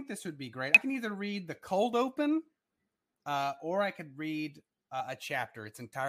this would be great. can either read the cold open uh, or I could read uh, a chapter. It's entirely